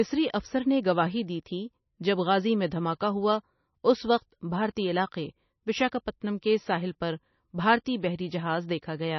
مصری افسر نے گواہی دی تھی جب غازی میں دھماکا ہوا، اس وقت بھارتی علاقے وکشاپتنم کے ساحل پربھارتی بحری جہاز دیکھا گیا